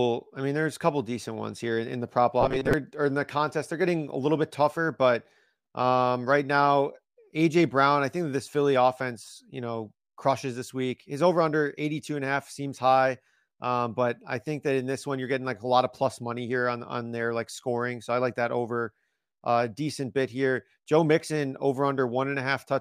I mean, there's a couple decent ones here in the prop lobby. They're or in the contest. They're getting a little bit tougher, but um, right now, AJ Brown. I think this Philly offense, you know, crushes this week. His over under 82 and a half seems high. Um, but I think that in this one, you're getting like a lot of plus money here on, on their like scoring. So I like that over a uh, decent bit here. Joe Mixon over under one and a half